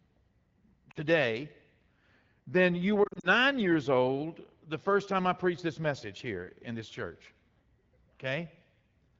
today, then you were nine years old the first time I preached this message here in this church. Okay?